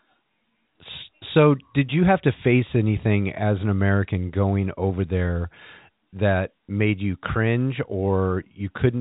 So, did you have to face anything as an American going over there that made you cringe, or you couldn't